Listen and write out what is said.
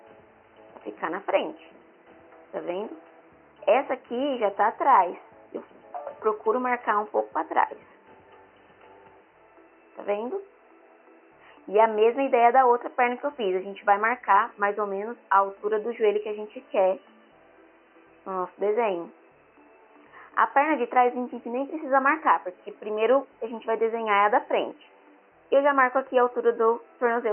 para ficar na frente. Tá vendo? Essa aqui já tá atrás. Eu procuro marcar um pouco para trás. Tá vendo? E a mesma ideia da outra perna que eu fiz, a gente vai marcar mais ou menos a altura do joelho que a gente quer no nosso desenho. A perna de trás a gente nem precisa marcar, porque primeiro a gente vai desenhar a da frente. Eu já marco aqui a altura do tornozelo